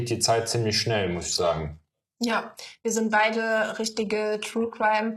die Zeit ziemlich schnell, muss ich sagen. Ja, wir sind beide richtige True Crime